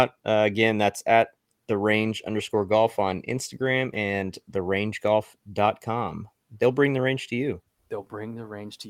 Uh, again, that's at the range underscore golf on Instagram and therangegolf.com. They'll bring the range to you they'll bring the range to